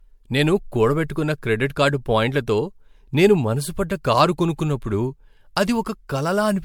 నేను కూడబెట్టుకున్న credit card పాయింట్లతో నేను మనసుపడ్డ కారు కొనుక్కున్నప్పుడు, అది ఒక కలలా